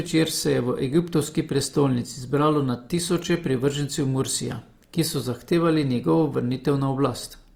zvečer se je v egiptovski prestolnici zbralo na tisoče privržencev Mursija, ki so zahtevali njegovo vrnitev na oblast.